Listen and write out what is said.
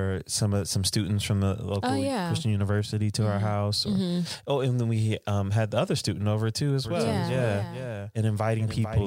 some of some students from the local oh, yeah. Christian university to mm-hmm. our house. Or, mm-hmm. Oh, and then we um, had the other student over too as well. Yeah, yeah. and inviting people